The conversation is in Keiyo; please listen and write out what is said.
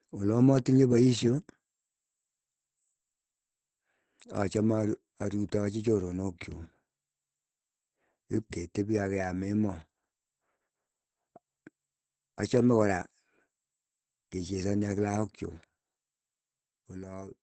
Olamatinye poisyo, achame aru arutochi choronok chuk kipketepii akeam emoo. Achame kora kechesani ak laak chuu, oloo.